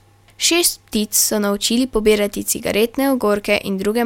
Šest ptic so naučili pobirati cigaretne ogorke in druge